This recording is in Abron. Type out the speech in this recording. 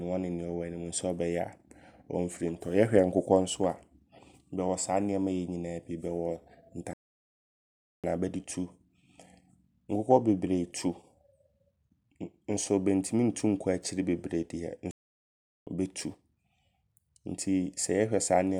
no mu. Ɔne nea ɔwɔ animu no sɛɔbɛyɛ a ɔmfiri ntɔ. Yɛhwɛ nkokɔ nso a,bɛwɔ saa nnoɔma Yei nyinaa bi. Bɛwɔ ntakra, a bɛde tu. Nkokɔ bebree tu. Nso bɛntim ntu nkɔ akyire bebree deɛ. bɛtu. Nti sɛ yɛhwɛ saa